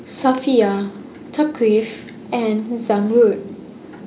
Safiya Thaqif and Zamrud